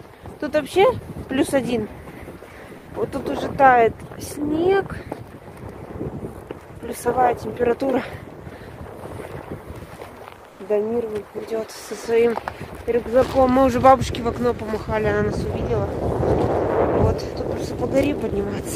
Тут вообще плюс один. Вот тут уже тает снег. Плюсовая температура. Дамир идет со своим рюкзаком. Мы уже бабушке в окно помахали, она нас увидела вот, то просто по горе подниматься,